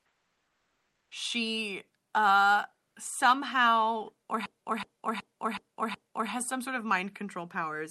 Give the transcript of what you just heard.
she uh, somehow or has some sort of mind control powers